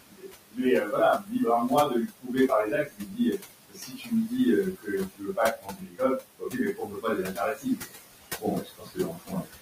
profiter. Mais euh, voilà, libre à moi de lui prouver par les actes, je lui dis, euh, si tu me dis que tu veux pas que je monte une école, ok, mais propose-moi des alternatives. Et bon, je pense que dans le fond,